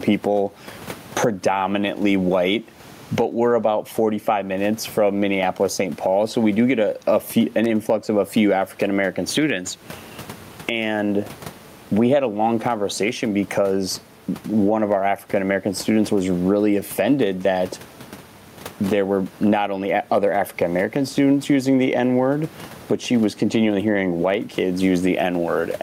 people predominantly white, but we're about 45 minutes from Minneapolis St. Paul, so we do get a, a few, an influx of a few African American students, and we had a long conversation because one of our African American students was really offended that there were not only other African American students using the N word, but she was continually hearing white kids use the N word,